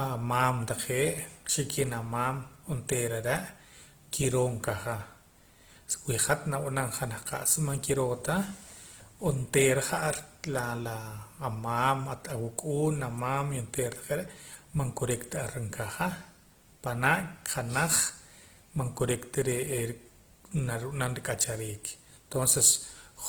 amaam taqee' xikin amaam onteera are' kiroo nkaja wi hat nab'anam janaj qa'sa man kiroo ta onteera ja'ar la laa amaam hat awak'uun amaam y ontaeera taqee' are' man kurik ta ar nkaja panaa janaj man kurik ta re'ee naru'nam ruk'achariik tonses